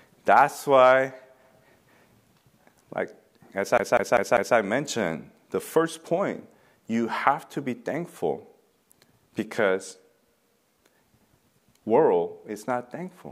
That's why, like as I mentioned, the first point, you have to be thankful because world is not thankful.